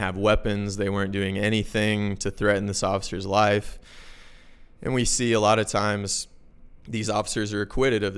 have weapons, they weren't doing anything to threaten this officer's life. And we see a lot of times these officers are acquitted of